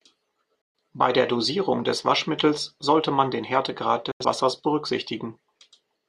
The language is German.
Bei der Dosierung des Waschmittels sollte man den Härtegrad Wassers berücksichtigen.